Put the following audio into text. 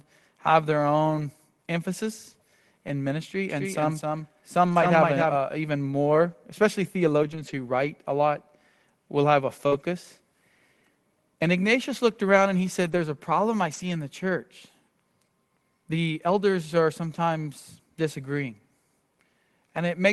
have their own emphasis in ministry and some some might have an, uh, even more, especially theologians who write a lot, will have a focus. And Ignatius looked around and he said, There's a problem I see in the church. The elders are sometimes disagreeing. And it makes